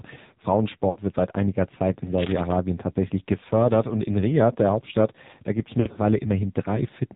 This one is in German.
Frauensport wird seit einiger Zeit in Saudi-Arabien tatsächlich gefördert. Und in Riyadh, der Hauptstadt, da gibt es mittlerweile immerhin drei